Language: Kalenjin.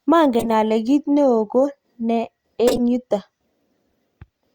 manget ale kiit neoo ko ne eng yuto